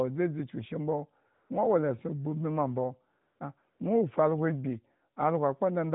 wo dʒeʒi chukushi mbo, nwo wala eson gbu ubin mambo, a nwo fu algo agbi algo kpo dandan